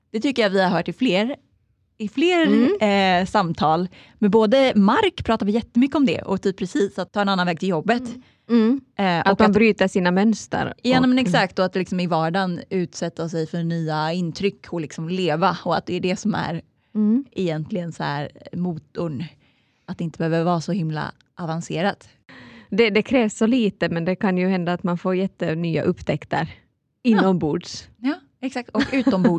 Det tycker jag vi har hört i fler i fler mm. eh, samtal med både Mark, pratar vi jättemycket om det, och typ precis att ta en annan väg till jobbet. Mm. mm. Eh, att och man att, bryter sina mönster. Ja, men mm. exakt, och att liksom i vardagen utsätta sig för nya intryck och liksom leva och att det är det som är mm. egentligen så här motorn. Att det inte behöver vara så himla avancerat. Det, det, krävs så lite, men det kan ju hända att man får jättenya upptäckter inombords. Ja, ja exakt. Och utombords.